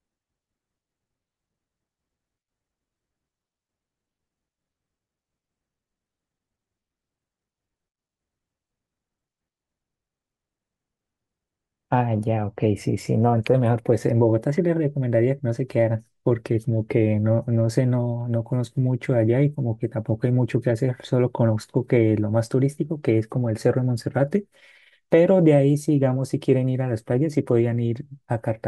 Ah, ya, ok, sí, sí, no, entonces mejor, pues en Bogotá sí les recomendaría que no se quedaran, porque como que no, no sé, no, no conozco mucho allá y como que tampoco hay mucho que hacer, solo conozco que lo más turístico, que es como el Cerro de Monserrate. Pero de ahí, sigamos, si quieren ir a las playas, si podían ir a